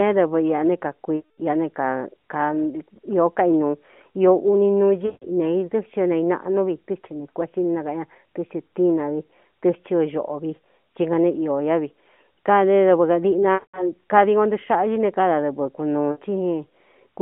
neé dɨvɨ iō né kakui ia né īó kainuu iō uni nuu ñɨ nēī dɨxɨ neinaꞌnú vi tɨ́xhɨ nī kuetsɨ ne nakaꞌan ña tɨxɨ tína vi tɨchɨ ñoꞌo vi tí gan ne iō īá vi káda né dɨvɨ diꞌna kadi ngo ntuꞌxaꞌa ñɨ́ ne káda dɨvɨ kunūu í